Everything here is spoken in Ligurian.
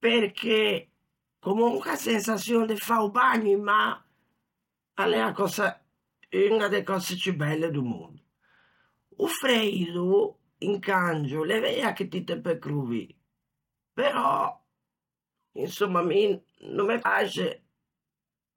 perche comonque a sensaçion de fa o bagno in mâ a l'é unna de cöse ciù belle do mondo, o freido in cangio l'é vea che ti te peu crovî, però insomma à mi no me piaxe,